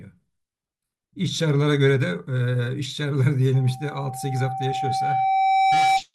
İşçi arılara göre de e, işçi arılar diyelim işte altı sekiz hafta yaşıyorsa 5